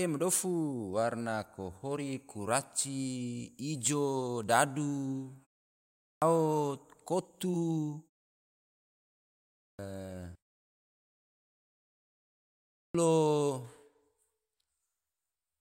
ma dofu, warna kohori, kuraci, ijo, dadu, balao, kotu, bulo,